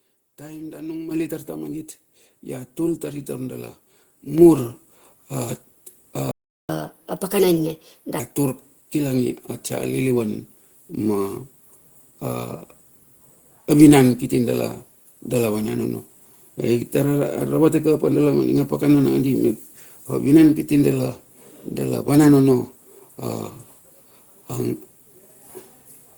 Taem da nung mali tar mangit, ia tul tari taur dala, mur a at apakana ininge da tur kilangi atia lilivan ma a vinan kiti dala, dala vanan ono. Ai tara ra vate kapa dala maning a pakana nandi mep, avinan kiti dala vanan ono. a